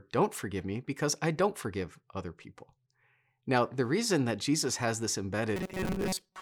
Don't forgive me because I don't forgive other people. Now, the reason that Jesus has this embedded in this